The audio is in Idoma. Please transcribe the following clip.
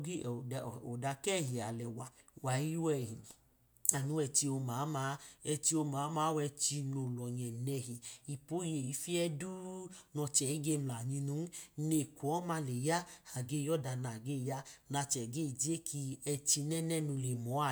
bi o̱da alẹwa wayi yọ ẹchi arnu wẹchi oma oma, echi oma ọma owechi no lọnyẹ nẹchi ipu oyeyi fye du nochẹ ige mlanyi nun, neko ọma leya age yọda nageya nachẹ geje ku, echi nenenu lemọ a